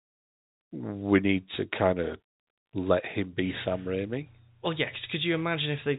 we need to kind of let him be Sam Raimi. Well, yeah, because could you imagine if they